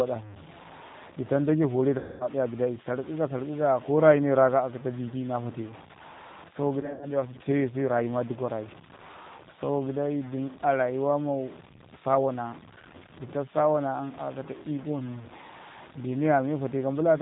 waɗai hni ɗitan nɗaɡai foreta waɗai aɡida i shaɗka -shaɗka 'ya ko rayine raka akata biti nafate bai saboka ɡȉɗaȉ nacawese rayima dukkarayi saboka ɡiɗai ɗum arayuwa mau sawana ɗita sawana a akatatau iko hni nɗenekaya me fateka ka mbulatau